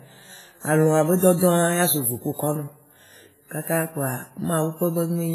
alɔ̃a be dɔdɔ ye azu vu ku kɔ nɔ, kaka kpoa, Mawu ƒe nu ye